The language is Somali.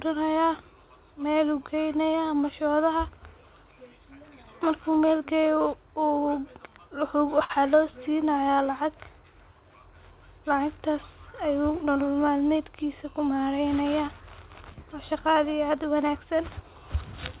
ranayoh mal ayu gaynayah. mashoda ah marku mal gayoh Waxa loo sinaya lacag lacagtas ayu malmalatad. kiisa ku maraynayah waa shaqo aad iyo aad uu wagsan.